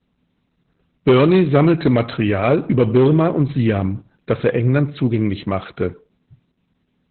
Burney sammelte Material über Birma und Siam, das er England zugänglich machte.